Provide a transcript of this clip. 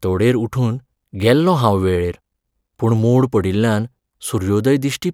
फांतोडेर उठून गेल्लों हांव वेळेर, पूण मोड पडिल्ल्यान सुर्योदय दिश्टी